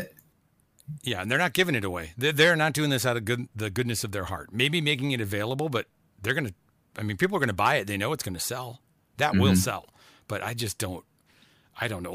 yeah, and they're not giving it away. They're, not doing this out of good, the goodness of their heart. Maybe making it available, but they're going to, I mean, people are going to buy it. They know it's going to sell. That mm-hmm. will sell. But I just don't, I don't know.